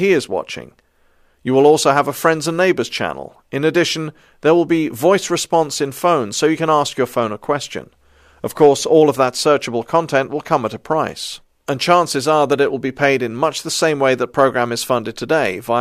he is watching. You will also have a Friends and Neighbors channel. In addition, there will be voice response in phone, so you can ask your phone a question. Of course, all of that searchable content will come at a price. And chances are that it will be paid in much the same way that program is funded today, via